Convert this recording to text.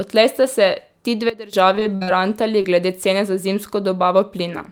Odtlej sta se ti dve državi barantali glede cene za zimsko dobavo plina.